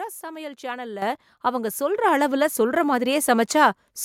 சமையல் சேனல்ல, அவங்க சொல்ற அளவுல, சொல்ற மாதிரியே சமைச்சா,